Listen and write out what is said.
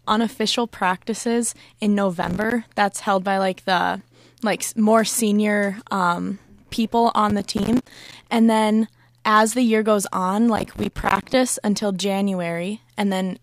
unofficial practices in November. That's held by like the like more senior um, people on the team. And then as the year goes on, like we practice until January. And then